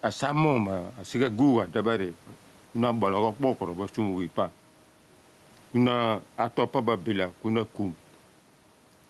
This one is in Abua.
sah moom asighe guugh adephe ri kuna abologh okpukoro pho asu mu ghi pa ku a tool pa pho abila ku na a kuum